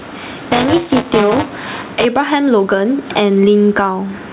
Benny Se Teo Abraham Logan and Lin Gao